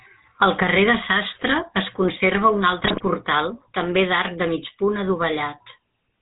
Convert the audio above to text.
Al carrer de Sastre es conserva un altre portal, també d'arc de mig punt adovellat.